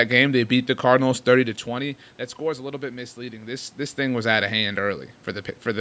game. They beat the Cardinals thirty to twenty. That score is a little bit misleading. This this thing was out of hand early for the for the